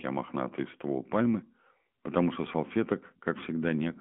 о мохнатый ствол пальмы – потому что салфеток, как всегда, не